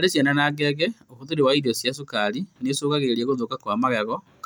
Harĩ ciana na ngenge, ũhũthĩri wa irio cia cukari nĩ ũcũngagĩrĩria gũthũka magego